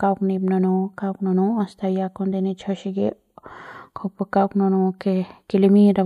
kauk ni nunu kauk nunu hasta ya cuando nichjau xikiuk kujupu kauk nunu ke ke limiñ rapu